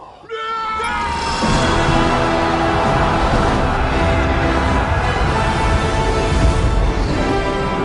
No!